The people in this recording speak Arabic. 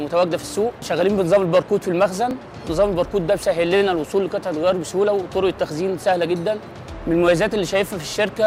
المتواجدة في السوق شغالين بنظام الباركود في المخزن نظام الباركود ده بيسهل لنا الوصول لقطع الغيار بسهولة وطرق التخزين سهلة جدا من المميزات اللي شايفها في الشركة